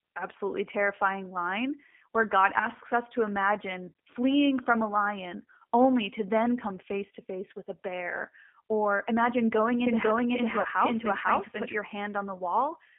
absolutely terrifying line where God asks us to imagine fleeing from a lion only to then come face to face with a bear or imagine going into, ha- to, into a house and trying to put your hand on the wall,